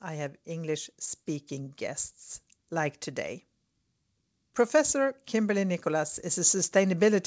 I have English speaking guests, like today. Professor Kimberly Nicholas is a sustainability